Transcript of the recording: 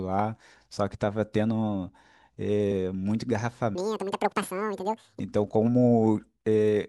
lá, só que tava tendo eh, muito engarrafamento, muita preocupação, entendeu? Então, como eh,